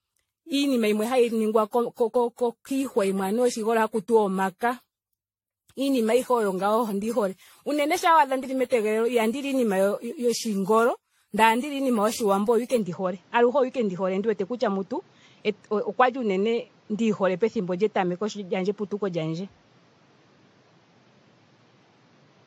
iinima yimwe hayi ningwa ko- ko- ko- kiihwa haku tiwa oshigolo anuwa omaka. iinima ayihe mbyoka ondiyi hole. Unene shampa waadha ndili metegelelo ihandi li iinima yoshingolo. ndee ohandili unene iinima yoshiwambo oyo ashike ndi hole. aluhe oyo ike ndihole. ndi wete kutya mutu okwali unene ndi yihole pethimbo lyetameko lyandje, pethimbo lyeputuko lyandje.